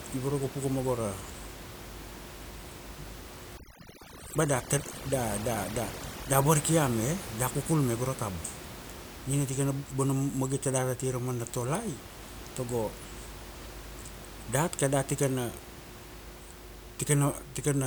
i varagop uka ma go ra, ba da, te, da da da, varkia, me e? Da kukul me go ra tabu. Nina tikana bona magit tadat, ati ra mana tolai, tago dat kada tikana, tikana, tikana,